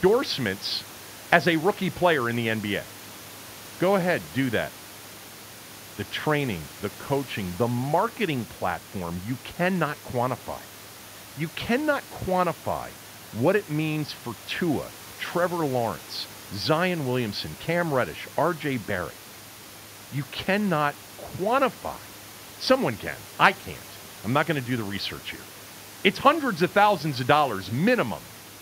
endorsements as a rookie player in the NBA. Go ahead, do that the training, the coaching, the marketing platform you cannot quantify. You cannot quantify what it means for Tua, Trevor Lawrence, Zion Williamson, Cam Reddish, RJ Barrett. You cannot quantify. Someone can. I can't. I'm not going to do the research here. It's hundreds of thousands of dollars minimum